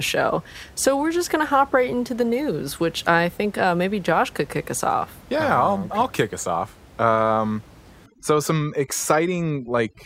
show. So we're just going to hop right into the news, which I think uh, maybe Josh could kick us off. Yeah, oh, I'll, okay. I'll kick us off. Um, so some exciting, like,